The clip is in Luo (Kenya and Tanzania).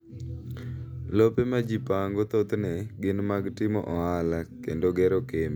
Lope ma ji pango thothne gin mag timo ohala kod gero kembe.